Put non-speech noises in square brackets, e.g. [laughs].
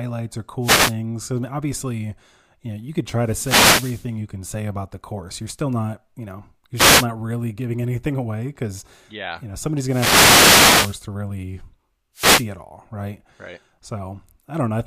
highlights or cool things. So I mean, obviously, you know, you could try to say everything you can say about the course. You're still not, you know, you're still not really giving [laughs] anything away because, yeah, you know, somebody's gonna have to go through the course to really see it all, right? Right. So I don't know. I